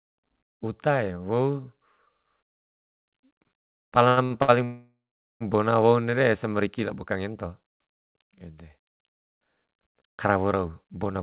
uta ya wou, pala ma paling bona wou nare samriki lao kangento, ede, karawo rau bona